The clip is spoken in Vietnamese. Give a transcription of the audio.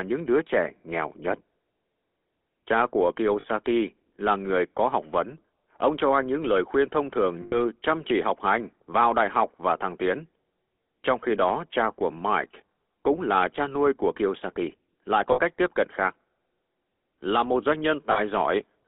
những đứa trẻ nghèo nhất. Cha của Kiyosaki là người có học vấn. Ông cho anh những lời khuyên thông thường như chăm chỉ học hành, vào đại học và thăng tiến. Trong khi đó, cha của Mike cũng là cha nuôi của Kiyosaki, lại có cách tiếp cận khác. Là một doanh nhân tài giỏi,